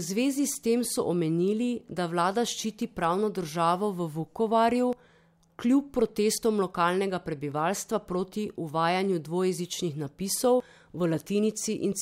zvezi s tem so omenili, da vlada ščiti pravno državo v Vukovarju, kljub protestom lokalnega prebivalstva proti uvajanju dvojezičnih napisov v latinici in